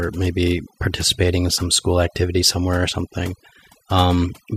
maybe participating in some school activity somewhere or something. Um,